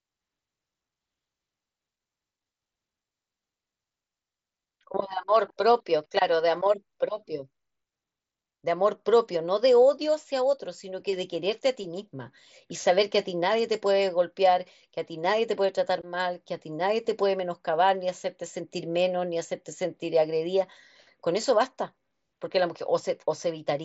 Como de amor propio, claro, de amor propio. de amor propio, no de odio hacia otro, sino que de quererte a ti misma y saber que a ti nadie te puede golpear, que a ti nadie te puede tratar mal, que a ti nadie te puede menoscabar, ni hacerte sentir menos, ni hacerte sentir agredida. Con eso basta, porque la mujer, o se, o se evitarían